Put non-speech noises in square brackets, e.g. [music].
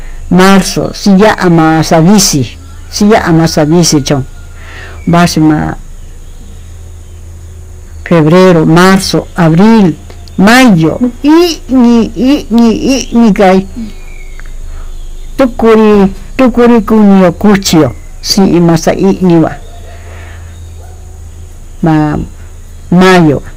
Marzo xiya'a ma'a xavixii xiya'a ma'a xavichí chón, vaxhi ma'a febrero, marzo, abril, mayo, iñii iñii iñii ngai tukui tuu kunri kuñió kuchió xii ma'a xaiñi ma'a [hesitation] ma mayo,